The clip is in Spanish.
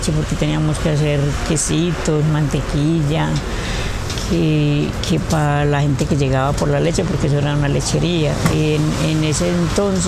porque teníamos que hacer quesitos, mantequilla, que, para la gente que llegaba por la leche, porque eso era una lechería. En, ese entonces